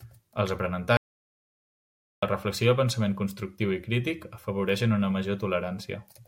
Els aprenentatges, la reflexió i el pensament constructiu i crític afavoreixen una major tolerància.